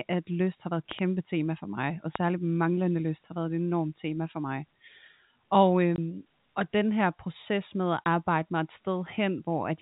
at lyst har været et kæmpe tema for mig. Og særligt manglende lyst har været et enormt tema for mig. Og, øh, og den her proces med at arbejde mig et sted hen, hvor at